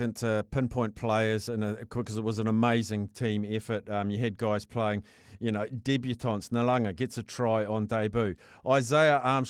to pinpoint players, and because it was an amazing team effort. Um, you had guys playing, you know, debutants. Nalunga gets a try on debut. Isaiah